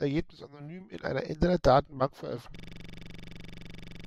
Ergebnis anonym in einer Internet-Datenbank veröffentlicht.